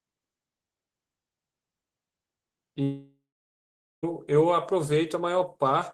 Eu, eu aproveito a maior parte